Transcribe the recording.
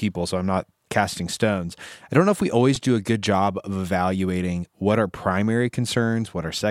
people, so I'm not Casting Stones, I don't know if we always do a good job of evaluating what are primary concerns, what are